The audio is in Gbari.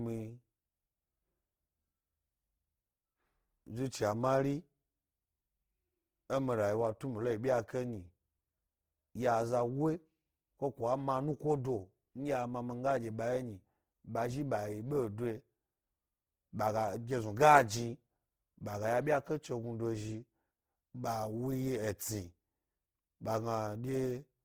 mi zuciya mari e mi rayiwa tun mile yi byake nyi. Ya zago ko kwa ma nukodo nɗye a ma mi nga ɗye ba wye nyi, ɓa ga ya byake chegnudo zhi ɓa wu yi etsmi ɓa gna ɗye